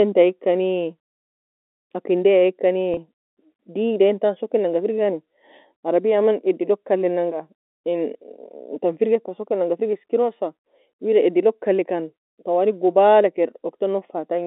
fenta ikani, akindaya ikani, digdaintan sokin'anga firgikani.عربية man edilog kallina'nga, in tan firgeka sokina'nga firg iskirosa, wida edilog kallikan, tawli gubalakir oggtano fa tagnin,